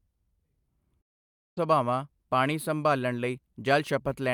ਸਭਾਵਾਂ ਪਾਣੀ ਸੰਭਾਲ਼ਣ ਲਈ ਜਲ ਸ਼ਪਥ